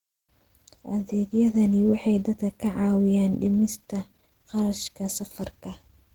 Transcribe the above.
Adeegyadani waxay dadka ka caawiyaan dhimista kharashka safarka.